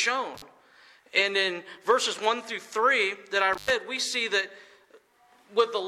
shown. And in verses 1 through 3 that I read, we see that with the